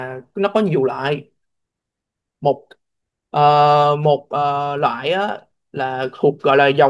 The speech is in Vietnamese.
nó có nhiều loại một ờ, một ờ, loại á là thuộc gọi là